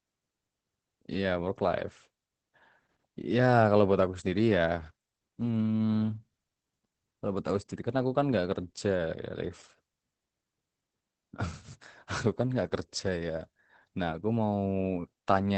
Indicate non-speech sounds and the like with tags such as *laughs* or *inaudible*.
Iya work life. Iya kalau buat aku sendiri ya, hmm, kalau buat aku sendiri kan aku kan nggak kerja ya Liv. *laughs* Aku kan nggak kerja ya. Nah aku mau tanya